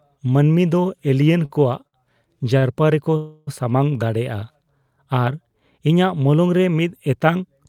ᱢᱟᱹᱱᱢᱤ ᱫᱚ alien alien ᱠᱚᱣᱟᱜ ᱡᱟᱨᱯᱟ ᱡᱟᱨᱯᱟ ᱨᱮᱠᱚ ᱥᱟᱢᱟᱝ ᱫᱟᱲᱮᱭᱟᱜᱼᱟ ᱟᱨ ᱤᱧᱟᱹᱜ ᱢᱚᱞᱚᱝᱨᱮ ᱢᱤᱫ ᱮᱛᱟᱝ